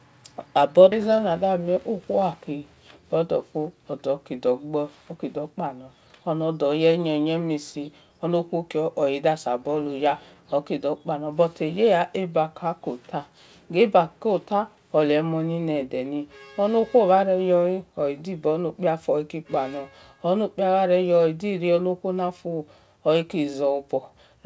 aborisena-na mie okhuo ghi ki bodo fo odo ki do gbo oki de kpa odo ye-ye uyiemie si onokhuo ki yo wel kisabo loya okpale but eyela ebaka ole ebako to ole emho nedeni onokhuo mhan re yo ogha bono kpia fo ole ki kpalo ono kpu bhu wel oki bo no khuo fo oki kpalo